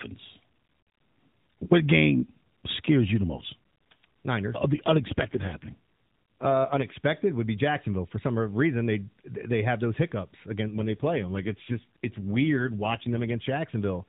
Dolphins. What game scares you the most? Niners. Of the unexpected happening uh, unexpected would be Jacksonville. For some reason, they they have those hiccups again when they play them. Like it's just it's weird watching them against Jacksonville,